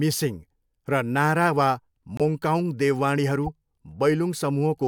missing र नारा वा मोङ्काउङ देववाणीहरू बैलुङ समूहको